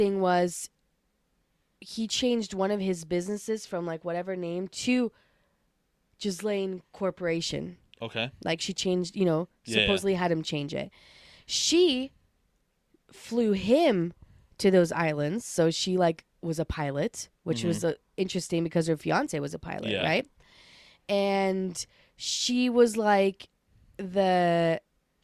was he changed one of his businesses from like whatever name to Ghislaine Corporation. Okay. Like she changed, you know, yeah, supposedly yeah. had him change it. She flew him to those islands, so she like was a pilot, which mm-hmm. was uh, interesting because her fiance was a pilot, yeah. right? And she was like the